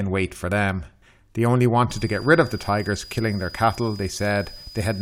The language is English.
in wait for them. They only wanted to get rid of the tigers killing their cattle, they said. They had